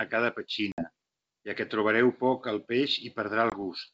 a cada petxina, ja que trobareu poc el peix i perdrà gust.